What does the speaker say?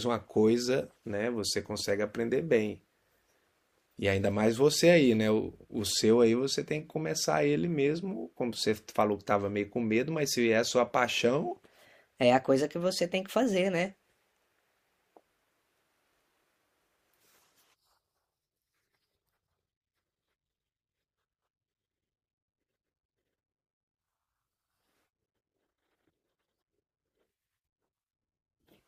uma coisa, né, você consegue aprender bem. E ainda mais você aí, né? O, o seu aí você tem que começar ele mesmo, como você falou que estava meio com medo, mas se é a sua paixão, é a coisa que você tem que fazer, né?